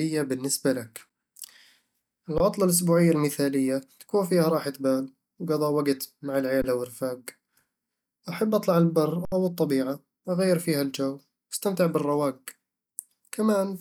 بالنسبة لك؟ العطلة الأسبوعية المثالية تكون فيها راحة بال وقضاء وقت مع العيلة والرفاق أحب أطلع البرّ أو الطبيعة، أغير فيها الجو وأستمتع بالرواق وكمان